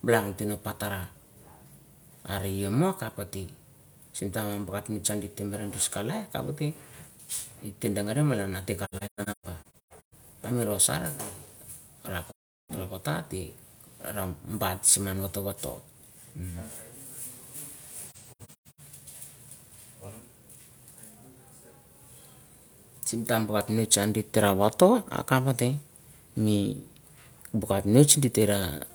Gla tina patara a re a mo kapati sim taim poka chang gite vere tes kaio kapati tir ve ate kalai nem ba na ngei rou sar rakot ate gitere raun gats ngan votovoto sim taim va voto akap ngote mi bu kepnits gite ra